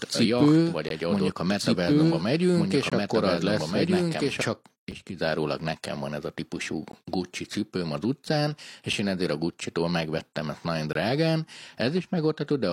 jacht, vagy egy adott cipő, mondjuk a metaverzumba megyünk, és akkor az lesz, hogy nekem csak és kizárólag nekem van ez a típusú Gucci cipőm az utcán, és én ezért a Gucci-tól megvettem ezt nagyon drágán. Ez is megoldható, de